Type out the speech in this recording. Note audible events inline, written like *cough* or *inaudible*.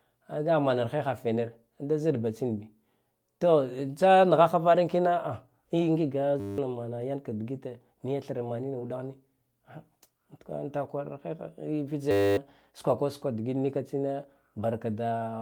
kaga a manarheha fener da ziɗbatsmbi to tsa nkha kha varin kina a mgiga zama mana yank digite niya thrna manine uɗagh nina ah *hesitation* an fitsene skwako skwa dgit nika tsire barka da